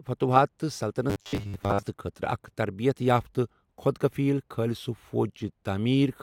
فتوحات تہٕ سلطنت چہِ حفاظتہٕ خٲطرٕ اکھ تربیت یافتہ خۅد کفیٖل خالصہ فوج چہِ تعمیٖر